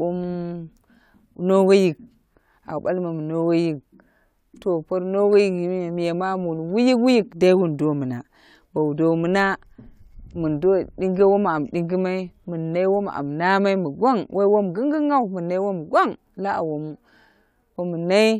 bomu nowe yik au balmai mi nowe yik to por noweyik me miya mu wun wuyuk wuyuk dai wun do mɨna. Bou dowu mina min ɗinge wom am ɗingimai min nai wom am namai mɨ gwang woi wom ginginghau min nai wom gwang la awomu bomo nai